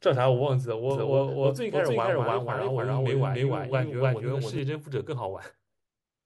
叫啥我忘记了。我我我最近开始玩，玩了一会儿，然后我就没玩，因为我感觉我那个世界征服者更好玩。